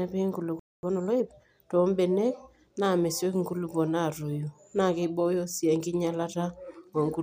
tenepiki nkulupuok oloip too mbenek naa mesioki nkulupuok aatoyu naa keboyo sii enkinyalata